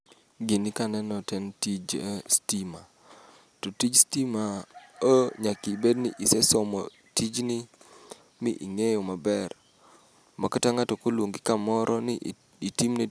Gini kaneno to en tij stima, to tij stima o nyakibed ni isesomo tijni mi ing'eyo maber. Ma kata ng'ato koluongi kamoro ni itimne